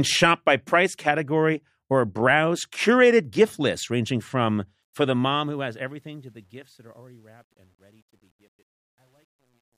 shop by price category or browse curated gift lists ranging from for the mom who has everything to the gifts that are already wrapped and ready to be gifted. I like when you can